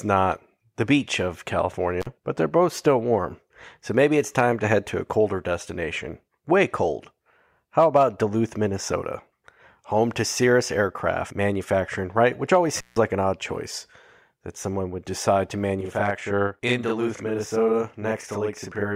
not the beach of California, but they're both still warm. So maybe it's time to head to a colder destination. Way cold. How about Duluth, Minnesota? Home to Cirrus Aircraft Manufacturing, right? Which always like an odd choice that someone would decide to manufacture in Duluth, Minnesota, next to Lake Superior.